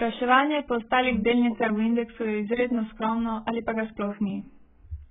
Povpraševanje po ostalih delnicah v indeksu je izredno skromno ali pa ga sploh ni.